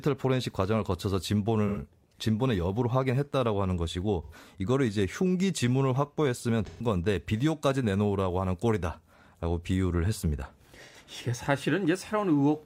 포렌식 과정을 거쳐서 진본을 진본의 여부를 확인했다라고 하는 것이고 이거를 이제 흉기 지문을 확보했으면 건데 비디오까지 내놓으라고 하는 꼴이다라고 비유를 했습니다. 이게 사실은 이제 새로운 의혹들